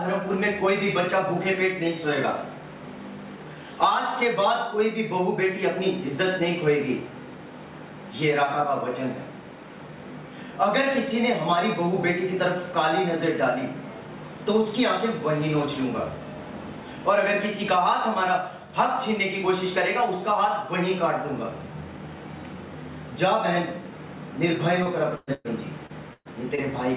धर्मपुर में कोई भी बच्चा भूखे पेट नहीं सोएगा आज के बाद कोई भी बहू बेटी अपनी इज्जत नहीं खोएगी ये राका का वचन है अगर किसी ने हमारी बहू बेटी की तरफ काली नजर डाली तो उसकी आंखें वहीं नोच लूंगा और अगर किसी का हाथ हमारा हक छीनने की कोशिश करेगा उसका हाथ वहीं काट दूंगा जा बहन निर्भय होकर अपना जीवन जी ये तेरे भाई